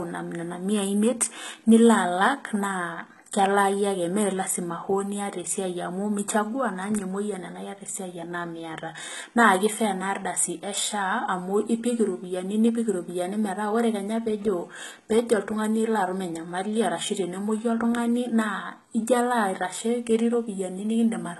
nena miyai imeit nilo alak naa kelaayu ake mee lasima niata esiai amu michangua naa ninye emoyian tenaa iyata esiai tenaa miyiata. naa kifaa ena ardasi esha amu ipik iropiani metaa ore kenya peejo oltungani alo atum enyamali orashu tenemoyu oltungani naa ijo alo aitashe ketii ropiani nikiindim